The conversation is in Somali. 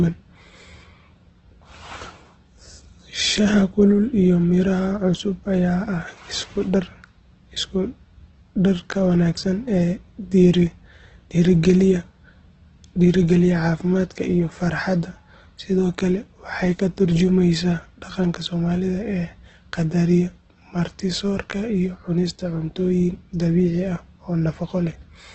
duwan. Shaaha kulul iyo miro cusub ayaa ah isku darka wanaagsan ee dhiirrigeliya caafimaadka iyo farxadda, sidoo kale waxay ka tarjumaysaa dhaqanka Soomaalida oo qadariya marti-soorka iyo cunista cuntooyin dabiici ah oo nafaqo leh.